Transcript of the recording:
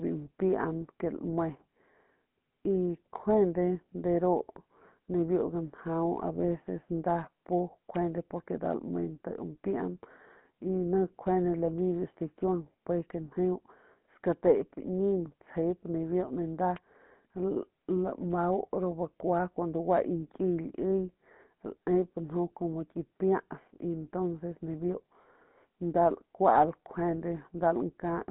biu mpian ke lame y kjuende de ru kjuende nibiu ganjau aveces nda pu kun nda lame nti mpian y ni kjuande lami stikiuang ke tsjep skatep ñing tsjep nda lamau ru bakua kun gua ki ñkiy liy aep kjuande ki piats y entonces le biu laep nda lakual nda